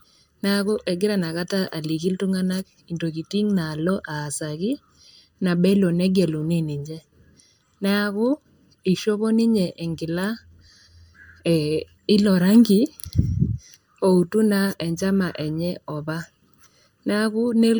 neaku egira inaikata aliki iltung'ana intokitin naalo aasaki nabo elo negeluni ninche, neaku eishopo ninye enkila e ilo rangi outu naa enchama enye opa, neaku nelotu